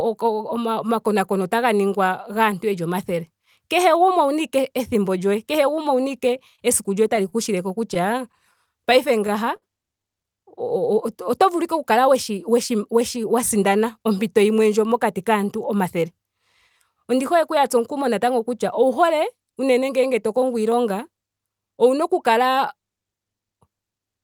o- o- o omakonakono otaga ningwa gaantu yeli omathele. Kehe gumwe owuna ashike ethimbo lyoye. Kehe gumwe owuna ashike esiku lyoye tali ku shileko kutya paife ngeyi o- o oto ashike oku kala weshi weshi weshi wa sindana. ompito yimwe ndjo mokati kaantu omathele. Ondi hole okuya tsa omukumo natango kutya owu hole unene ngele to kongo iilonga owuna oku kala